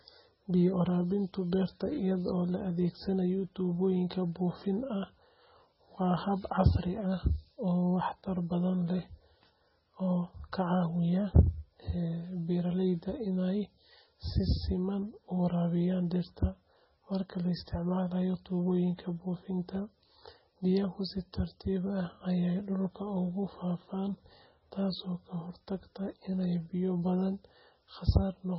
Biyaha waraabinta beerta iyadoo la adeegsanayo tuubooyin buufin ah waa hab casri ah oo waxtar badan leh oo ka caawiya beeraleyda inay si siman u waraabiyaan dhirta. Marka la isticmaalo tuubooyinka buufinta, biyaha si tartiib ah ayay dhulka ugu faafaan taasoo ka hortagta inay biyo badani khasaar